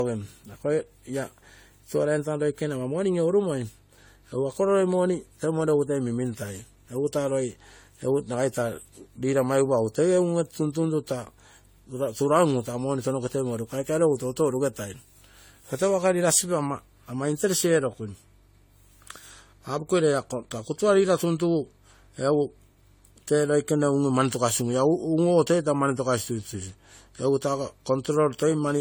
la tuare en tano loike ama moni in lourumoi. egu ako koro loi money teumoru toi minmintai egu taa roi, taa leader maigupa egu toi unge tuitui. iopa turangu money ogo tounoke teumoru loikenego toutou run rugefai, teguo leadership ama interest erokui, taa leader tuntugu ego loikene tee mani tokasigai un-urugui un ogo toi taa mani to kasi tuitui control etasi